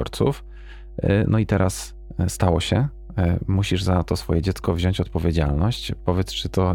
odbiorców. E, no i teraz e, stało się. Musisz za to swoje dziecko wziąć odpowiedzialność. Powiedz, czy to